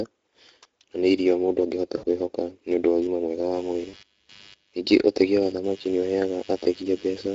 na nĩ irio mũndũ angĩhota kwĩhoka nĩ ũndũ wa ũgima mwega wa mwĩrĩ. Ningĩ ũtegia wa thamaki nĩ ũheaga ategia mbeca,